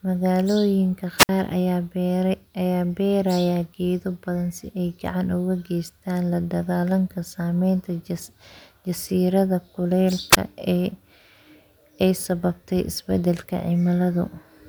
Magaalooyinka qaar ayaa beeraya geedo badan si ay gacan uga geystaan la dagaalanka saamaynta jasiiradda kulaylka ee ay sababtay isbeddelka cimiladu.